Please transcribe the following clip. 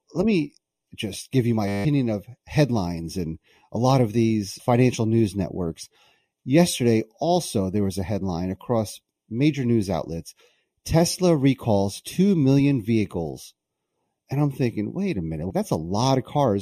let me just give you my opinion of headlines and a lot of these financial news networks. Yesterday, also, there was a headline across major news outlets Tesla recalls 2 million vehicles. And I'm thinking, wait a minute, that's a lot of cars